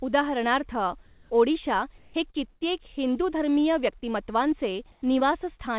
उदाहरणार्थ, ओडीशा हे कित्येक हिंदूधर्मीय व्यक्तिमत्वांचे निवासस्थान